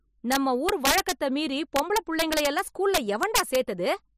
நம்ம ஊர் வழக்கத்தை மீறி, பொம்பள புள்ளைங்க எல்லாம் ஸ்கூல்ல எவன்டா சேர்த்தது?